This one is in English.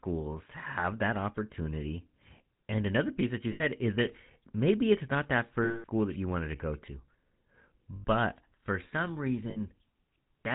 schools have that opportunity. And another piece that you said is that maybe it's not that first school that you wanted to go to. But for some reason that